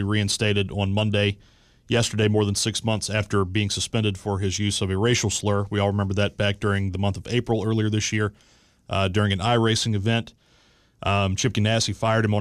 reinstated on Monday, yesterday, more than six months after being suspended for his use of a racial slur. We all remember that back during the month of April earlier this year uh, during an iRacing event. Um, Chip Ganassi fired him on